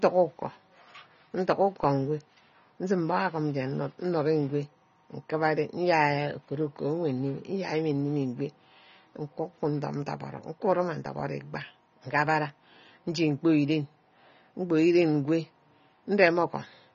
nduck ukoh. nduck ukoh ngo. nsump borho agim nje nnud. nnude ngwe nkuba ren nyaí okuroko nnime. nyai mme nnime ngo nkuku ngup doboro. nkwo amen ngupe doboro igwaha. nguhara íje mpoí ren ngwe. ndem ogwon.